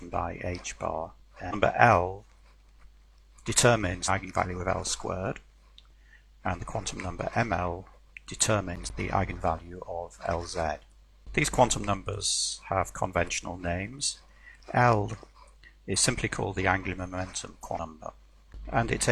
by h bar number L determines eigenvalue of L squared, and the quantum number ml determines the eigenvalue of Lz. These quantum numbers have conventional names. L is simply called the angular momentum quantum number. And it